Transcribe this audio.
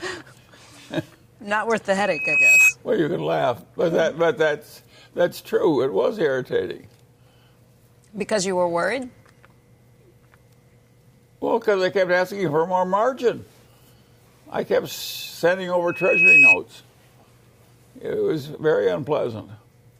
Not worth the headache, I guess. Well, you can laugh, but that but that's that's true. It was irritating. Because you were worried. Well, because they kept asking for more margin. I kept sending over treasury notes. It was very unpleasant.